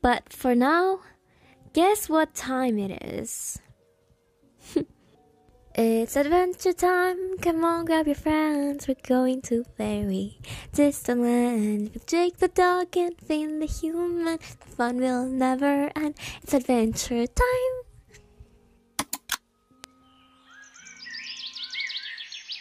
But for now, guess what time it is? It's adventure time, come on grab your friends, we're going to very distant land. with Jake the dog and Finn the human, the fun will never end. It's adventure time.